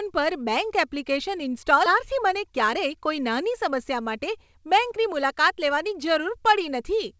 પર bank application install ત્યારથી મને ક્યારેય કોઈ નાની સમસ્યા માટે બેંકની મુલાકાત લેવાની જરૂર પડી નથી.